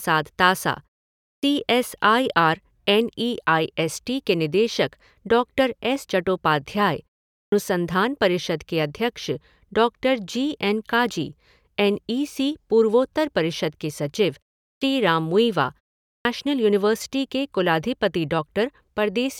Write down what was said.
Prasad Tasa, C S I R N E I S T के निदेशक doctor S Chattopadhyay, अनुसंधान परिषद के अध्यक्ष doctor G N Kazi, N E C पूर्वोत्तर परिषद के सचिव श्री राम मुइवा, नैशनल यूनिवर्सिटी के कुलाधिपति डॉक्टर परदेसी